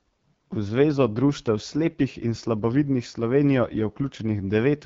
V Zvezo društev slepih in slabovidnih Slovenije je vključenih devet